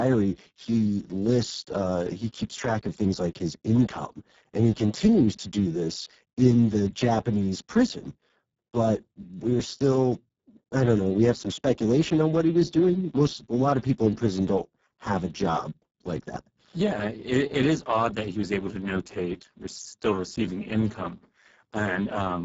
diary, he lists uh, he keeps track of things like his income, and he continues to do this in the Japanese prison but we're still I don't know, we have some speculation on what he was doing. Most a lot of people in prison don't have a job like that. Yeah, it, it is odd that he was able to notate re- still receiving income. And um,